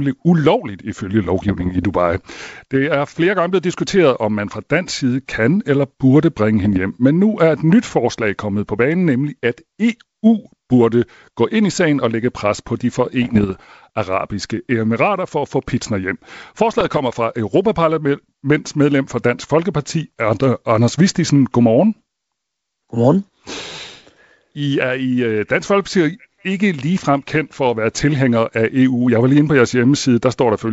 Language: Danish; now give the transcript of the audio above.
ulovligt ifølge lovgivningen i Dubai. Det er flere gange blevet diskuteret, om man fra dansk side kan eller burde bringe hende hjem. Men nu er et nyt forslag kommet på banen, nemlig at EU burde gå ind i sagen og lægge pres på de forenede arabiske emirater for at få Pitsner hjem. Forslaget kommer fra Europaparlamentet, mens medlem for Dansk Folkeparti, Anders Vistisen. Godmorgen. Godmorgen. I er i øh, Dansk Folkeparti ikke ligefrem kendt for at være tilhænger af EU. Jeg var lige inde på jeres hjemmeside, der står der